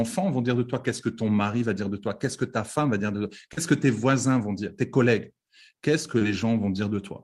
enfants vont dire de toi Qu'est-ce que ton mari va dire de toi Qu'est-ce que ta femme va dire de toi Qu'est-ce que tes voisins vont dire Tes collègues Qu'est-ce que les gens vont dire de toi